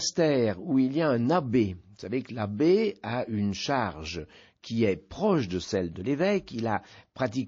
monastères où il y a un abbé, vous savez que l'abbé a une charge qui est proche de celle de l'évêque. Il a pratiquement